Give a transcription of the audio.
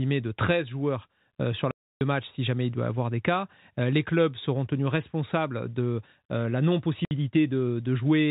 guillemets de 13 joueurs euh, sur la de match si jamais il doit avoir des cas. Euh, les clubs seront tenus responsables de euh, la non-possibilité de, jouer